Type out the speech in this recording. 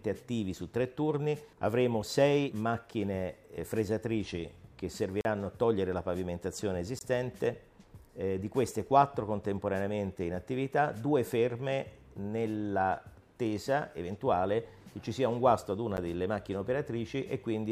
attivi su tre turni, avremo sei macchine eh, fresatrici che serviranno a togliere la pavimentazione esistente, eh, di queste quattro contemporaneamente in attività, due ferme nella attesa eventuale che ci sia un guasto ad una delle macchine operatrici e quindi